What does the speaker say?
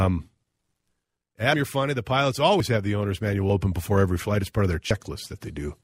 Um, Adam, you're funny. The pilots always have the owner's manual open before every flight. It's part of their checklist that they do.